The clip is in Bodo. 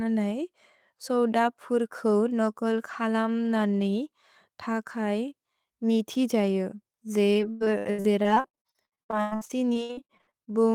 सव्द पुर्कु नोकुल् कलमु ननि तकय मिति जयु। जेब् जिरप् मन् सिनि